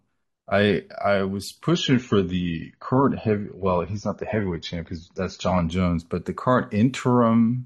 I I was pushing for the current heavy. Well, he's not the heavyweight champ because that's John Jones, but the current interim